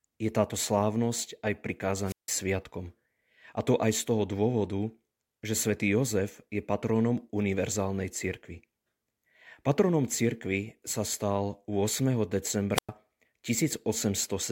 je táto slávnosť aj prikázaným sviatkom. A to aj z toho dôvodu, že svätý Jozef je patronom univerzálnej cirkvi. Patronom cirkvi sa stal 8. decembra 1870